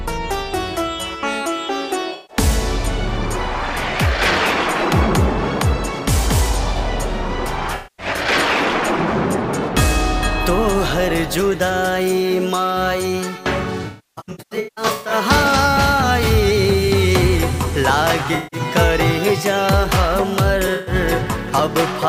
हर जुदाई माई हमसे ना सहाई लागे करे जा हमर अब